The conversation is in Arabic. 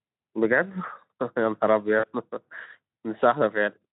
بجد يا نهار أبيض مش صعبة فعلا